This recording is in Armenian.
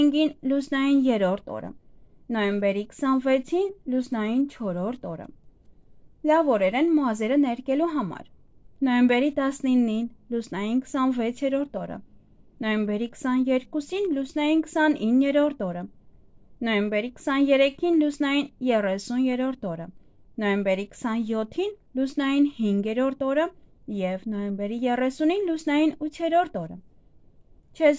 լուսնային 2-րդ օրը, նոյեմբերի 25-ին լուսնային 3-րդ օրը, նոյեմբերի 26-ին լուսնային 4-րդ օրը։ Լավ օրեր են մոազերը ներկելու համար։ Նոյեմբերի 19-ին լուսնային 26-րդ օրը, նոյեմբերի 22-ին լուսնային 29-րդ օրը, Նոյեմբերի 23-ին լուսնային 30-րդ օրը, նոյեմբերի 27-ին լուսնային 5-րդ օրը եւ նոյեմբերի 30-ին լուսնային 8-րդ օրը։ Չեզոք